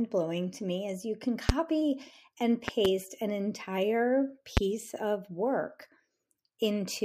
blowing to me, is you can copy and paste an entire piece of work into